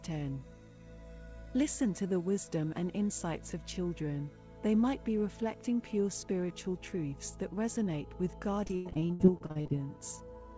10. Listen to the wisdom and insights of children. They might be reflecting pure spiritual truths that resonate with guardian angel guidance.